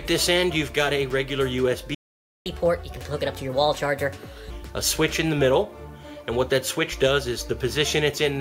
at this end, you've got a regular USB port. You can hook it up to your wall charger a switch in the middle. And what that switch does is the position it's in